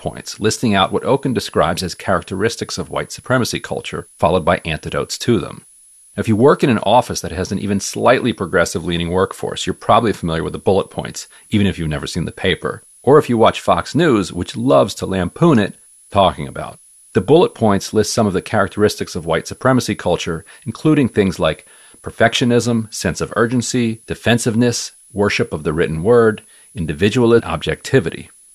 points listing out what Oken describes as characteristics of white supremacy culture, followed by antidotes to them. If you work in an office that has an even slightly progressive leaning workforce, you're probably familiar with the bullet points, even if you've never seen the paper. Or if you watch Fox News, which loves to lampoon it, talking about. The bullet points list some of the characteristics of white supremacy culture, including things like perfectionism, sense of urgency, defensiveness, worship of the written word, individualism, and objectivity.